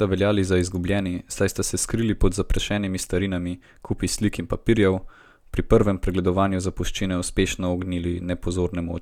veljali za izgubljeni, saj sta se skriti pod zaprašenimi starinami, kupi slik in papirjev, pri prvem pregledovanju zapuščine uspešno ognili nepozornemu